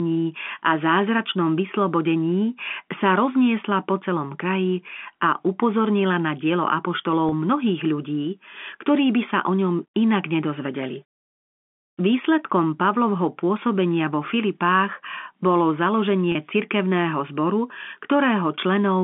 a zázračnom vyslobodení sa rozniesla po celom kraji a upozornila na dielo apoštolov mnohých ľudí, ktorí by sa o ňom inak nedozvedeli. Výsledkom Pavlovho pôsobenia vo Filipách bolo založenie cirkevného zboru, ktorého členov